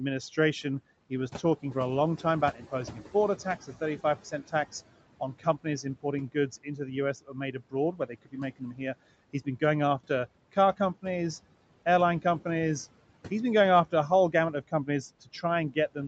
administration. He was talking for a long time about imposing a border tax, a 35% tax on companies importing goods into the US that were made abroad, where they could be making them here. He's been going after car companies, airline companies. He's been going after a whole gamut of companies to try and get them